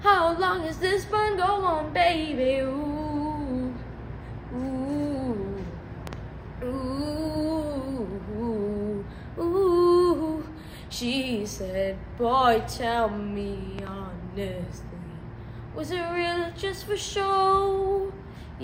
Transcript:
How long has this been going? on, baby. Ooh, ooh, ooh, ooh. She said, boy, tell me honestly, was it real just for show?